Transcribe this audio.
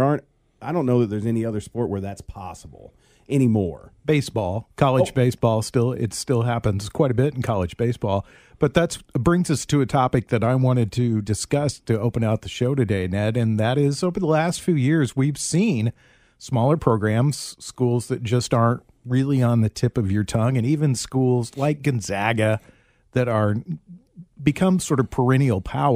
aren't. I don't know that there's any other sport where that's possible anymore. Baseball, college oh. baseball, still it still happens quite a bit in college baseball. But that brings us to a topic that I wanted to discuss to open out the show today, Ned, and that is over the last few years, we've seen smaller programs, schools that just aren't really on the tip of your tongue, and even schools like Gonzaga that are become sort of perennial powers,